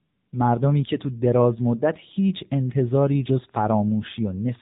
مردمی که تو دراز مدت هیچ انتظاری جز فراموشی و